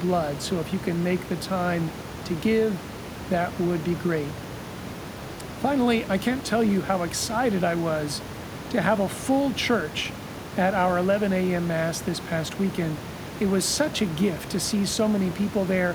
blood. So if you can make the time to give, that would be great. Finally, I can't tell you how excited I was to have a full church at our 11 a.m. Mass this past weekend. It was such a gift to see so many people there